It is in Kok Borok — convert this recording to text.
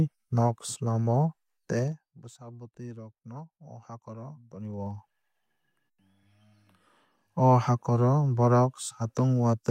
nog slamo tei bwsa bwtwui rok no o hakor o tani o. O hakor o bohrok satung watwui